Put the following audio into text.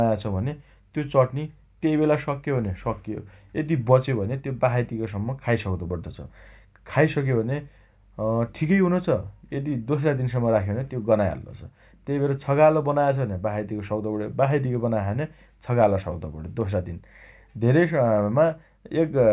बनाए छ भने त्यो चटनी तेइ बेला सकियो भने सकियो । यदि बच्यो भने त्यो बासाइतिकसम्म खायसक्दो पड्डो छ । खाइसके भने अँ ठिकै हुनो छ । यदि दोस्रा दिनसम्म राख्यो भने त्यो गनाइ हाल्लो छ । तेइ भएर छकाल बनाएछ भने बासाइतिक सक्दो पण्यो । बासाइतिक बनाया छ भने छकाल सक्दो पण्यो । दोस्रा दिन । धेरै सअँमा एक